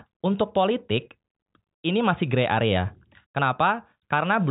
untuk politik ini masih gray area. Kenapa? Karena